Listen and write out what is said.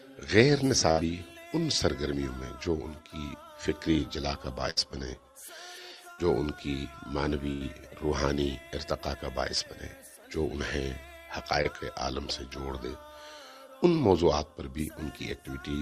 غیر نصابی ان سرگرمیوں میں جو ان کی فکری جلا کا باعث بنے جو ان کی معنوی روحانی ارتقاء کا باعث بنے جو انہیں حقائق عالم سے جوڑ دے ان موضوعات پر بھی ان کی ایکٹیویٹیز